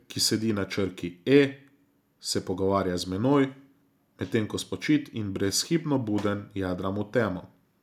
ki sedi na črki E, se pogovarja z menoj, medtem ko spočit in brezhibno buden jadram v temo.